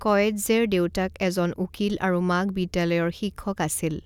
কয়েৎজেৰ দেউতাক এজন উকীল আৰু মাক বিদ্যালয়ৰ শিক্ষক আছিল।